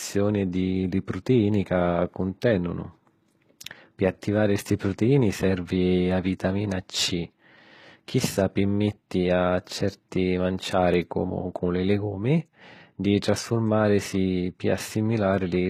di li prutiini ca cuntenunu. Pi attivari sti prutiini servi a vitamina Ci. Chista pirmetti a certi manciari comu li ligumi di trasfurmàrisi pi assimilari li